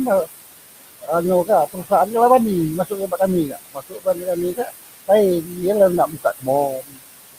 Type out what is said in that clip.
ma anu kak perusahaan kak la bani masok ke tempat kami kak, masok ban kami kak laen, ye la nak buka kebon